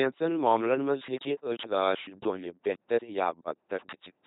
كینژن معملن منٛز ہیٚکہِ اچھِ گاش دوہلہِ بہتر یا بدتر گٔژِھتھ۔